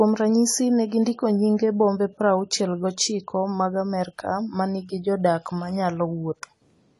Kuom ranyisi, ne gindiko nyinge bombe 69 mag Amerka ma nigi jodak ma nyalo wuotho.